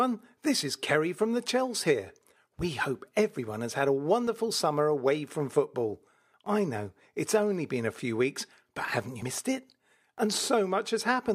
This is Ceri from the Chels here. We hope everyone has had a wonderful summer away from football. I know it's only been a few weeks, but haven't you missed it? And so much has happened